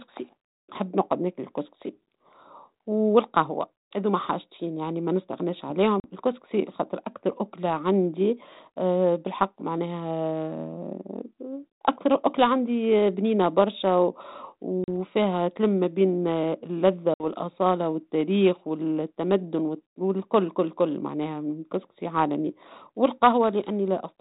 /